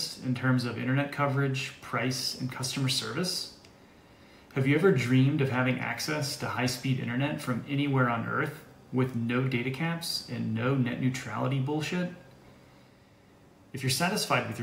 in terms of internet coverage, price, and customer service? Have you ever dreamed of having access to high speed internet from anywhere on Earth with no data caps and no net neutrality bullshit? If you're satisfied with your